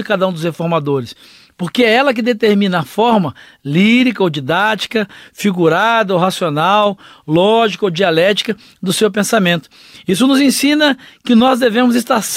cada um dos reformadores porque é ela que determina a forma lírica ou didática, figurada ou racional, lógica ou dialética do seu pensamento. Isso nos ensina que nós devemos estar